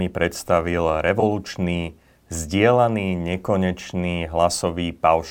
predstavil revolučný, zdieľaný, nekonečný hlasový